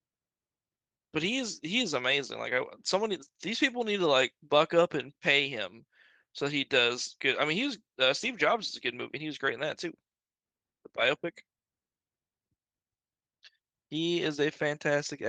But he is he is amazing. Like I, someone these people need to like buck up and pay him so he does good. I mean, he was uh, Steve Jobs is a good movie, and he was great in that too. The biopic. He is a fantastic